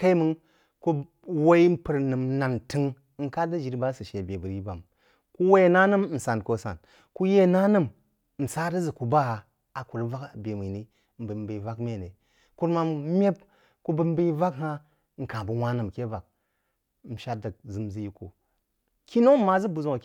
kaí máng ku waí mpaər nəm ńn t’əngh n kád ʒə jiri bá sə shə bə bəgri bam, kú we-í na nəm n sán kō sán, ku yé na nəm nsa rəg ʒə kú ba aku rəg vak a be mmí rí n b’eí n b’eí n b’eí vak nán nka bəg wán nəm aké vak n shad ʒə nʒə yi ku. Kinaú mma ʒə buʒəun